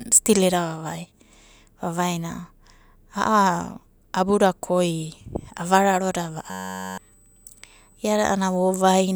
a'ana stil eda vavaia vavaina a'a abuda koi avararodava iada a'ana vovainai,